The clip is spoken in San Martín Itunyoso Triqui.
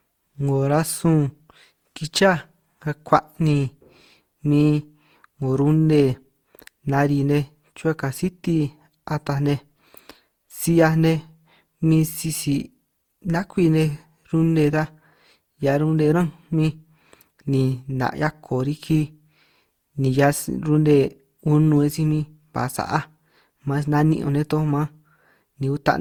'Ngo rasun kichaj kakuanin min 'ngo rune nari nej chuhua kasiti ataj nej, si 'hiaj nej min sisi nakwi nej rune taj hia rune ránj min ni 'na' hiako riki, ni hia rune unun sij min ba sa'a man na'nin' toj man ni uta'